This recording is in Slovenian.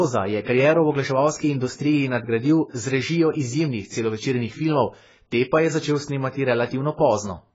je kariero v oglaševalski industriji nadgradil z režijo izjemnih celovečernih filmov, te pa je začel snemati relativno pozno.